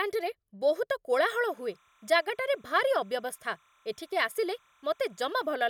ବହୁତ କୋଳାହଳ ହୁଏ, ଜାଗାଟାରେ ଭାରି ଅବ୍ୟବସ୍ଥା, ଏଠିକି ଆସିଲେ ମତେ ଜମା ଭଲ